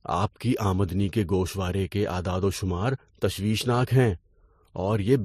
آپ کی آمدنی کے گوشوارے کے اعداد و شمار تشویش ناک ہیں، اور یہ